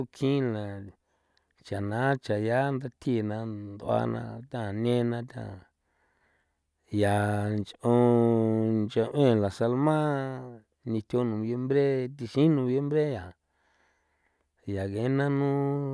tukin la ya na cha ya ndathji thi na nduꞌa ta nena ta ya nch'on ncho e las salma' nithjo noviembre thixin noviembre ya, ya ge nanu